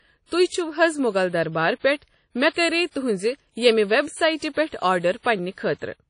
تُہۍ چھو حظ مَغل دَربار پٮ۪ٹھ مےٚ کَریٛیہ تہٕنٛزِ ییٚمہِ وٮ۪بسایٹہِ پٮ۪ٹھٕ آرڈر پنٛنہ خٲطرٕ۔